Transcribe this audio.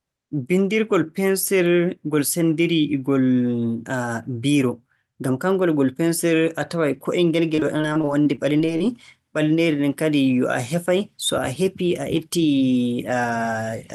Binndirgol pensir ngol senndirii e ngol booro. Ngam kanngol ngol pensir a taway ko'el ngel waɗiraama wonndi ɓalineeri. Ɓalineeri ndin kadi yo a hefay, so a hefii, a ittii